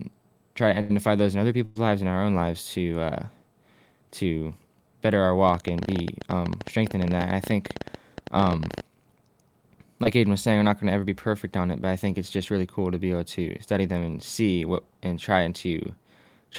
try to identify those in other people's lives and our own lives to, uh, to better our walk and be um, strengthened in that. And I think, um, like Aiden was saying, we're not going to ever be perfect on it, but I think it's just really cool to be able to study them and see what and try and to